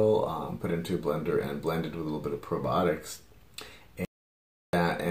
um, put into a blender and blended with a little bit of probiotics that and